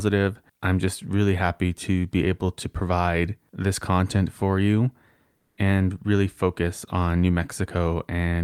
positive. I'm just really happy to be able to provide this content for you and really focus on New Mexico and